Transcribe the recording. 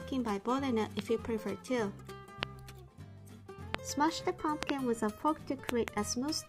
by boiling it if you prefer to. Smash the pumpkin with a fork to create a smooth